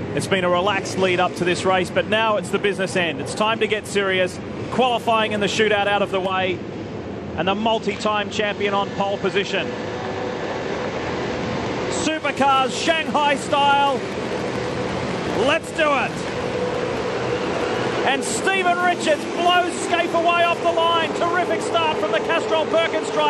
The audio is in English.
It's been a relaxed lead up to this race, but now it's the business end. It's time to get serious. Qualifying and the shootout out of the way, and the multi-time champion on pole position. Supercars Shanghai style. Let's do it. And Steven Richards blows Skaife away off the line. Terrific start from the Castrol Perkins